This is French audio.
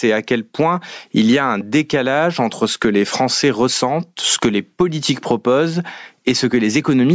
à quel point il y a un décalage entre ce que les Français ressentent, ce que les politiques proposent et ce que les économistes